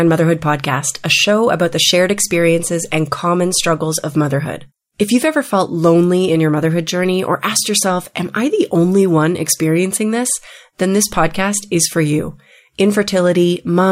Motherhood podcast, a show about the shared experiences and common struggles of motherhood. If you've ever felt lonely in your motherhood journey or asked yourself, Am I the only one experiencing this? then this podcast is for you. Infertility, mom